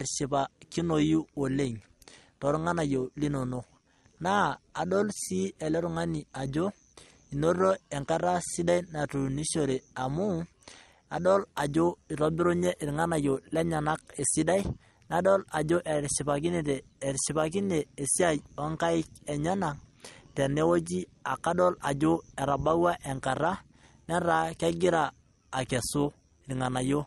atishipakinoyu ooleng to lnganyio linono, na adol sii ele tungani ajo enoto enkata sidai natuunishore amu adol eitubirunye ilnganayio lenyena esidai nadol ajo etishipakine esiai onkaik enyena nadol ajo etas kebau enkata netaa kegira akesu ilnganayio